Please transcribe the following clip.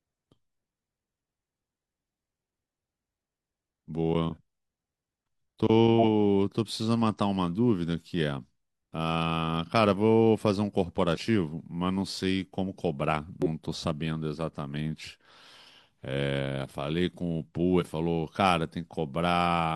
Boa. Tô, tô precisando matar uma dúvida que é, ah, cara, vou fazer um corporativo, mas não sei como cobrar. Não tô sabendo exatamente. É, falei com o Pua falou, cara, tem que cobrar,